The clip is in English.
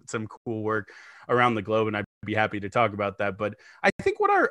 some cool work around the globe, and I'd be happy to talk about that. But I think what our,